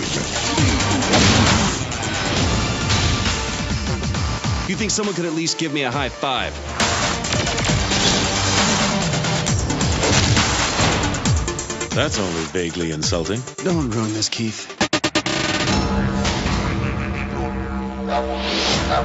You think someone could at least give me a high five? That's only vaguely insulting. Don't ruin this, Keith